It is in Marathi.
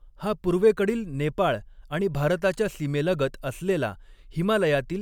हा पूर्वेकडील नेपाळ आणि भारताच्या सीमेलगत असलेला हिमालयातील